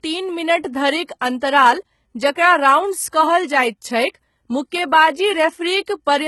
तीन मिनट धरिक अन्तराल, जकरा राउण्ड्स कहल जाइत छैक, मुक्केबाजी रेफरीक